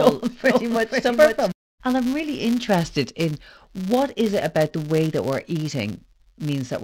we all pretty much suffer from. And I'm really interested in what is it about the way that we're eating means that